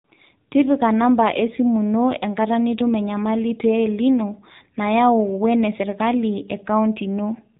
tipika namba esimu ino enkata nitum enyamali te El nino nayau o ene serikali e county ino